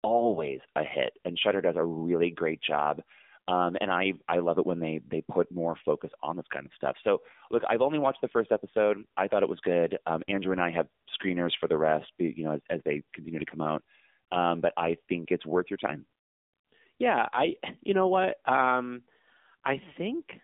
always a hit, and Shudder does a really great job. Um, and I I love it when they they put more focus on this kind of stuff. So look, I've only watched the first episode. I thought it was good. Um, Andrew and I have screeners for the rest, you know, as as they continue to come out. Um, but I think it's worth your time. Yeah, I you know what? Um, I think